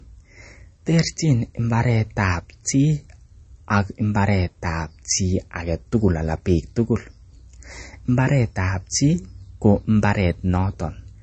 Terchin mbaret ab chi ak mbaret ab chi age tugul anan biik tugul. Mbaret ab chi ko mbaret noton